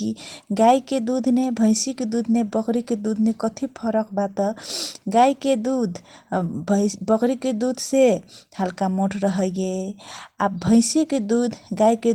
कि गाईके दुधने भैसीके दुधने बकरीके दुधने कथि फरक बात गाईके दुध भैस बकरीके दुधसे हल्का मोट रहैये । आ भैसीके दुध गाईके